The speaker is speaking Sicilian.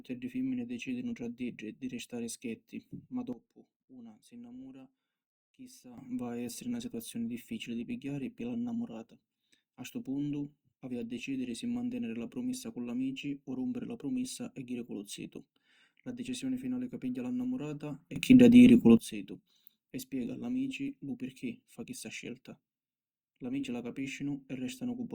picciutteddi fimmini decidinu tra d’iddi di ristari schetti ma doppu una si nnamura, chissa va a essiri na situazioni difficili di pigghiari pi la nnamurata. A ‘stu puntu havi a decidiri si manteniri la prumissa cu l’amici o rumpiri la prumissa e jiri cu lu zitu. La decisioni finali ca pigghia la nnamurata e chidda di jiri cu lu zitu e spiega a l’amici lu pirchì fa chissa scelta. L’amici la capiscinu e restanu cu